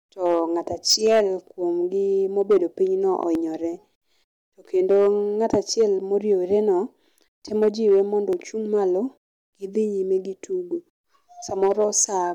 to ng'ato achiel kuom gi chal mohinyore. To kendo ng'ato achiel morieworeno temo jiwe mondo ochung' malo gidhi nyime gi tugo. Samoro saa